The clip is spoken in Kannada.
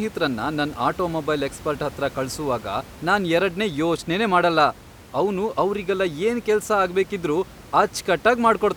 ಸ್ನೇಹಿತ್ರನ್ನ ನನ್ ಆಟೋಮೊಬೈಲ್ ಎಕ್ಸ್ಪರ್ಟ್ ಹತ್ರ ಕಳ್ಸುವಾಗ ನಾನ್ ಎರಡ್ನೇ ಯೋಚ್ನೆನೇ ಮಾಡಲ್ಲ, ಅವ್ನು ಅವ್ರಿಗೆಲ್ಲ ಏನ್ ಕೆಲ್ಸ ಆಗ್ಬೇಕಿದ್ರೂ ಅಚ್ಚ್ಕಟ್ಟಾಗ್ ಮಾಡ್ಕೊಡ್ತಾನೆ.